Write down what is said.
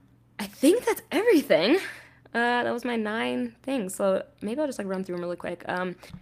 I think that's everything. Uh, that was my nine things. So maybe I'll just like run through them really quick. Um,